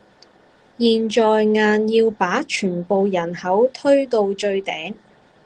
現在硬要把全部人口推到最頂